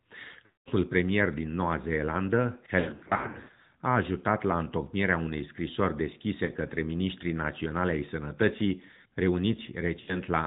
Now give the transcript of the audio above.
Fostul premier din Noua Zeelandă, Helen Clark, a ajutat la întocmirea unei scrisori deschise către ministrii naționale ai sănătății, reuniți recent la